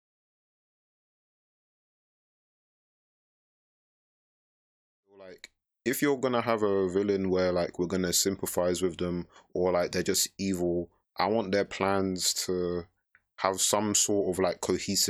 following on from that, morals or beliefs. And this is where I feel like if you're gonna have a villain where like we're gonna sympathize with them or like they're just evil I want their plans to have some sort of like cohesiveness,